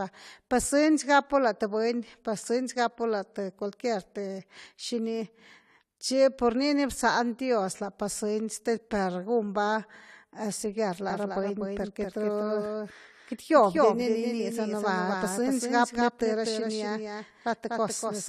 pacënci gapu la th buny, pacënci gapu la th cualquier th xini, chi pur ini bsian dios la pacëncite per gunva sellar lara buni per queity ru, queity giub dini ginizanu va, pacënci gap ni th raxini ah, cos ni